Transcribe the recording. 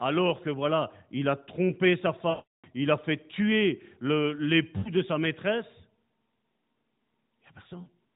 alors que voilà, il a trompé sa femme, il a fait tuer l'époux de sa maîtresse, il n'y a personne.